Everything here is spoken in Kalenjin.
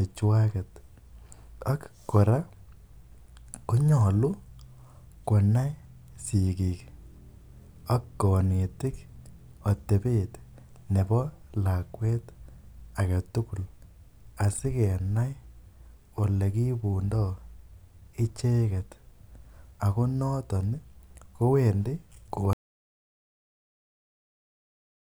chwageet ak kora konyaluu konai sigiik ak kanetiik atebeet nebo lakwet ake tugul asikenai ole kiibundoi ichegeet ako notoon ii kowendii ko